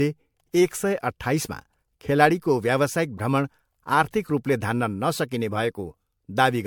एक सय, अट्ठाइसमा खेलाडीको व्यावसायिक भ्रमण आर्थिक रूपले धान्न नसकिने भएको दावी